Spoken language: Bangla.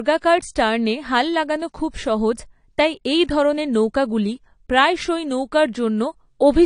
বর্গাকার স্টার্নে হাল লাগানো খুব সহজ, তাই এই ধরনের নৌকাগুলি প্রায়শই নৌকার জন্য